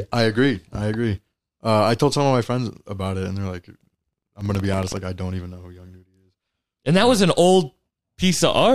I agree. I agree. Uh, I told some of my friends about it, and they're like, "I'm gonna be honest, like I don't even know who Young Nudy is." And that was an old piece of